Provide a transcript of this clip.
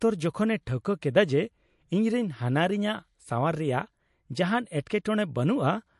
ᱡᱚᱠᱷᱚᱱᱮ ᱴᱷᱟᱹᱣᱠᱟᱹ ᱠᱮᱫᱟ ᱡᱮ ᱤᱧᱨᱮᱱ ᱦᱟᱱᱦᱟᱨᱤᱧᱟᱜ ᱥᱟᱣᱟᱨ ᱨᱮᱭᱟᱜ ᱡᱟᱦᱟᱱ ᱮᱴᱠᱮᱴᱚᱬᱮ ᱵᱟᱹᱱᱩᱜᱼᱟ